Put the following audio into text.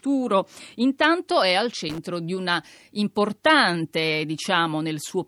futuro, intanto è al centro di una importante, diciamo nel suo